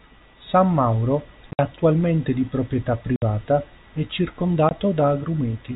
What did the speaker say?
San Mauro è attualmente di proprietà privata e circondato da agrumeti.